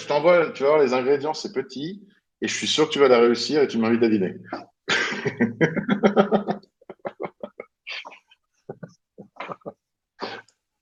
je t'envoie, tu vas voir, les ingrédients, c'est petit et je suis sûr que tu vas la réussir et tu m'invites à dîner.